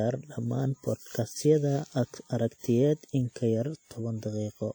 dhammaan podcast-yada aragtiyeed in ka yar toban daqiiqo